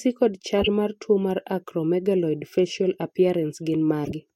kod chal mar tuo mar Acromegaloid facial appearance gin mage?